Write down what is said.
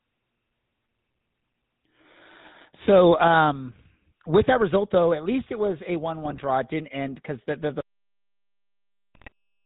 So, um, with that result, though, at least it was a 1 1 draw. It didn't end because the, the, the,